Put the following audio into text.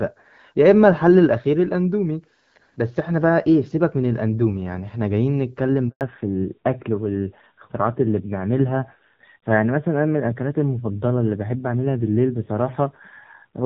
بقى يا اما الحل الاخير الاندومي بس احنا بقى ايه سيبك من الاندومي يعني احنا جايين نتكلم بقى في الاكل والاختراعات اللي بنعملها فيعني مثلا انا من الاكلات المفضله اللي بحب اعملها بالليل بصراحه